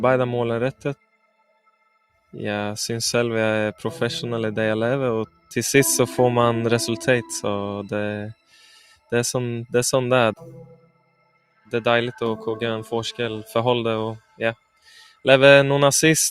arbeidet målrettet. Jeg syns själv. Jag är professionell i det jag lever, og til sist så får man resultat. Så det, det, er sånn, det är. sånn det det är deilig att kugga en forskjell for holdet. og ja. Leva noen assist